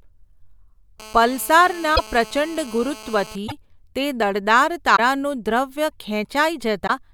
પલ્સારના પ્રચંડ ગુરૂત્વથી, તે દળદાર તારાનું દ્રવ્ય ખેંચાય જતા